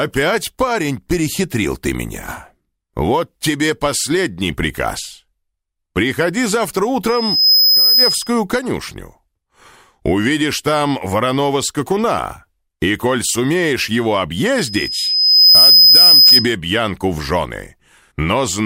«Опять, парень, перехитрил ты меня. Вот тебе последний приказ. Приходи завтра утром в королевскую конюшню. Увидишь там вороного скакуна, и коль сумеешь его объездить, отдам тебе бьянку в жены. Но